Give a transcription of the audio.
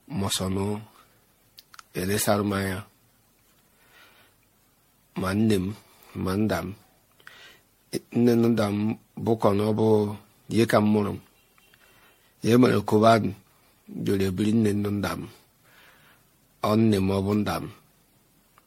mosor ile soram aya ma nde karabuka ma men ma ndam nmmidam bala ngamurum kaje duru ebinor naem nu ndam boba nmm bobu ndem